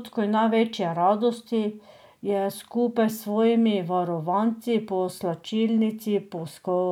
največje radosti, je skupaj s svojimi varovanci po slačilnici poskakoval